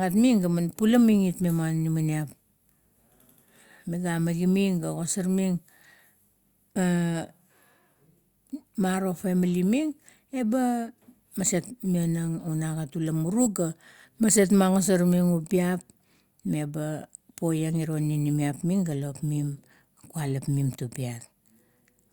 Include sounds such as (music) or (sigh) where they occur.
agat ming ga man pulaming it me maun inamaniap miga maginim ga ogasor ming (hesitation) maro famali ming, eba maset mionang unagat ula muru, ga maset magosar ming ubiap, meba puang iro ninimiap ming, ga lop mim, ga kualap mim tubiat.